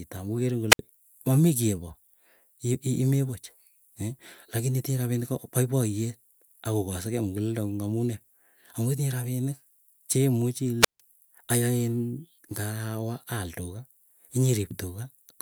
chito amu kerin kole mamii kiy yepo, i- i- imi puch, eeh, lakini yetinye rapinik ko paipaye ak kokasi mukuleldo ng'ung amu ne, amu itinye rapinik chemuchi ile ayaein nda awa aal tuka, nyirip tuka,